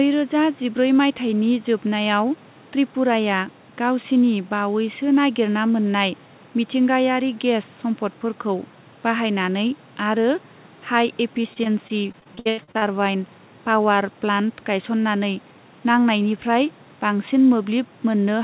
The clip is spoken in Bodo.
नैरोजा जिब्रै मायथाइनि जोबनायाव, त्रिपुराया गावसिनि बावैसो नागिरना मोन्नाय मिथिंगायारि गेस सम्फदफोरखौ बाहायनानै आरो high efficiency gas turbine power plant गायसन्नानै नांनायनिफ्राय बांसिन मोब्लिब मोन्नो